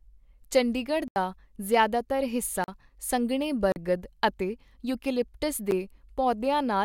ਚੰਡੀਗੜ੍ਹ ਦਾ ਜ਼ਿਆਦਾਤਰ ਹਿੱਸਾ ਸੰਘਣੇ ਬਰਗਦ ਅਤੇ ਯੂਕੇਲਿਪਟਾਸ ਦੇ ਪੌਦਿਆਂ ਨਾਲ